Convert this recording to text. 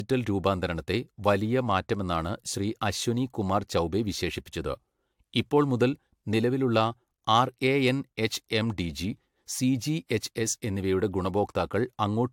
digital രൂപാന്തരണത്തെ വലിയ മാറ്റമെന്നാണ് ശ്രീ അശ്വിനി കുമാർ ചൗബെ വിശേഷിപ്പിച്ചത്, ഇപ്പോൾ മുതൽ നിലവിലുള്ള R A N HMDG, CGHS എന്നിവയുടെ ഗുണഭോക്താക്കൾ